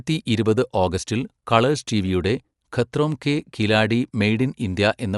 ഇരുപത് ഓഗസ്റ്റിൽ, കളേഴ്സ് ടിവിയുടെ Khatron ke Khiladi made in India എന്ന